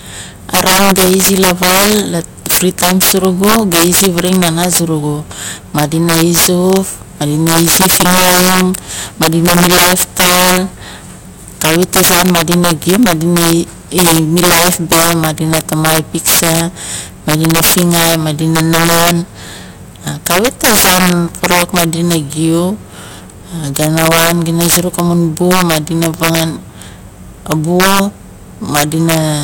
Araan ga izi la vaal la free time surugu gai izi varing nana surugu madina izuf madina izi fingaaing madina milaif taal kawit azaan madina giu madina milaif beh madina tamai piksa madina fingaai madina nangaan kawit azaan farawuk madina giu gana waan gana suruk amun bu madina vangan abu madina